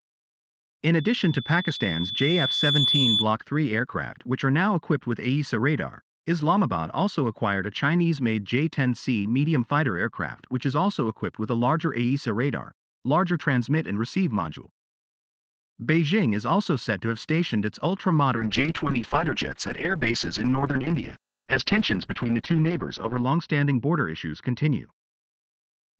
In addition to Pakistan's JF 17 Block 3 aircraft, which are now equipped with AESA radar, Islamabad also acquired a Chinese made J 10C medium fighter aircraft, which is also equipped with a larger AESA radar, larger transmit and receive module. Beijing is also said to have stationed its ultra modern J 20 fighter jets at air bases in northern India, as tensions between the two neighbors over long standing border issues continue.